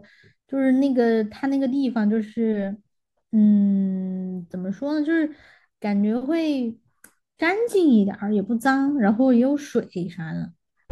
就是那个他那个地方就是，嗯，怎么说呢，就是感觉会干净一点儿，也不脏，然后也有水啥的，